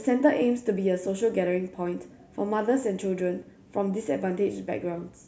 centre aims to be a social gathering point for mothers and children from disadvantaged backgrounds